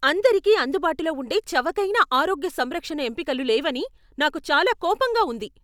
అందరికీ అందుబాటులో ఉండే చవకైన ఆరోగ్య సంరక్షణ ఎంపికలు లేవని నాకు చాలా కోపంగా ఉంది.